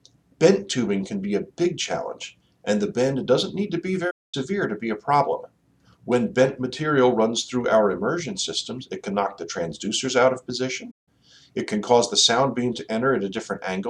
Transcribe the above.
Bent tubing can be a big challenge, and the bend doesn't need to be very severe to be a problem. When bent material runs through our immersion systems, it can knock the transducers out of position, it can cause the sound beam to enter at a different angle,